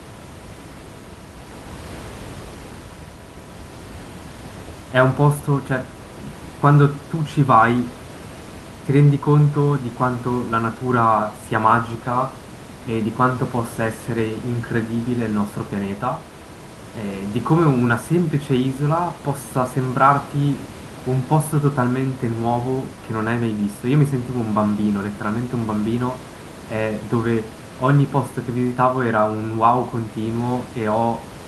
è un posto, cioè, quando tu ci vai Ti rendi conto di quanto la natura sia magica e di quanto possa essere incredibile il nostro pianeta? eh, di come una semplice isola possa sembrarti un posto totalmente nuovo che non hai mai visto. Io mi sentivo un bambino, letteralmente un bambino, eh, dove ogni posto che visitavo era un wow continuo e ho